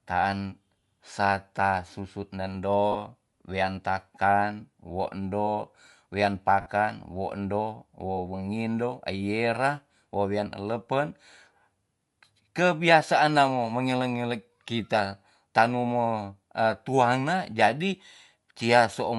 taan sarta susut nendo wean takan wo endo wean pakan wo endo wo wengindo aiera wo wean elepen kebiasaan namo mengele ngele kita tanu mo e tuang na jadi dia somo